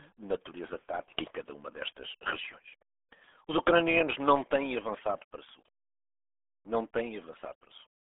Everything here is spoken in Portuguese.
uhum. de natureza tática em cada uma destas regiões. Os ucranianos não têm avançado para sul. Não têm avançado para sul